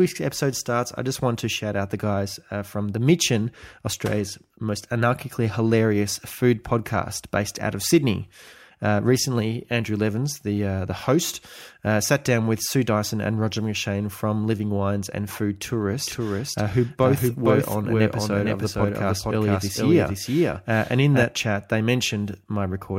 week's episode starts, I just want to shout out the guys uh, from The Mitchin, Australia's most anarchically hilarious food podcast based out of Sydney. Uh, recently, Andrew Levins, the uh, the host, uh, sat down with Sue Dyson and Roger McShane from Living Wines and Food Tourist, uh, who both were on an episode of the podcast earlier this year. Uh, and in that chat, they mentioned my recording